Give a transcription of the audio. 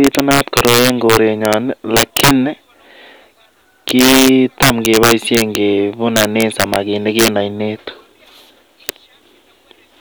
Matabitunat koroi eng korenyon alakini kitam kepoishen kevunane samakinik eng oinet.